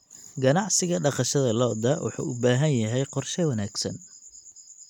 Ganacsiga dhaqashada lo'da lo'da wuxuu u baahan yahay qorshe wanaagsan.